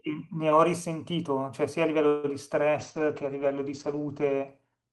e ne ho risentito, cioè sia a livello di stress che a livello di salute.